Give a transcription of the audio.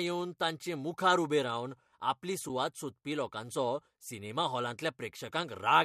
येवन तांचे मुखार उबे रावन आपली सुवात सोदपी लोकांचो सिनेमा हॉलांतल्या प्रेक्षकांक राग